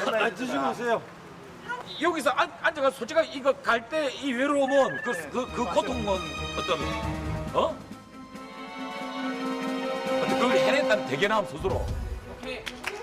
드시고 오세요. 여기서 안, 앉아가 솔직히 이거 갈 때 이 외로움은 그, 네, 그, 그 고통은 어떤 어? 근데 그걸 해냈다면 되게 나 스스로. 오케이.